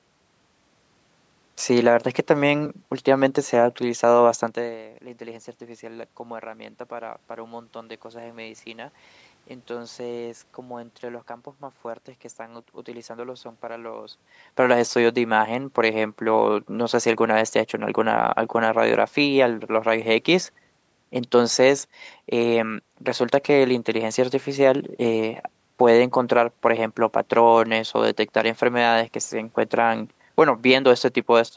Sí, la verdad es que también últimamente se ha utilizado bastante la inteligencia artificial como herramienta para, para un montón de cosas en medicina. Entonces, como entre los campos más fuertes que están ut- utilizándolo son para los, para los estudios de imagen, por ejemplo, no sé si alguna vez te ha hecho en alguna, alguna radiografía, l- los rayos X. Entonces, em, resulta que la inteligencia artificial eh, puede encontrar, por ejemplo, patrones o detectar enfermedades que se encuentran, bueno, viendo este tipo de